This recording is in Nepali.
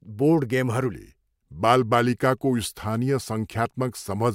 बोर्ड गेमहरूले बालबालिकाको स्थानिय सङ्ख्यात्मक समझमा